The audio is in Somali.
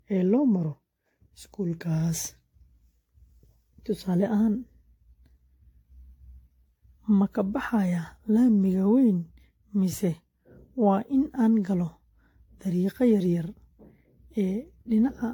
ee loo maro iskuulkaas? Tusaale ahaan, ma ka baxayaa laamiga weyn mise waa in aan galo dariiqa yar ee dhinaca